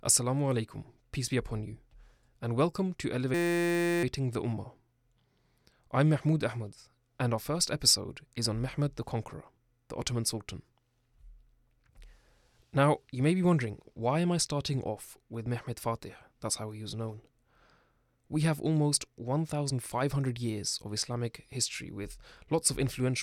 Assalamu alaikum, peace be upon you, and welcome to Elevating the Ummah. I'm Mahmoud Ahmad, and our first episode is on Mehmed the Conqueror, the Ottoman Sultan. Now, you may be wondering, why am I starting off with Mehmed Fatih? That's how he was known. We have almost 1,500 years of Islamic history with lots of influential